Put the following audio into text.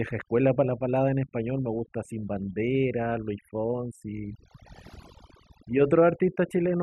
vieja escuela para las baladas en español. Me gusta Sin Bandera, Luis Fonsi y otros artistas chilenos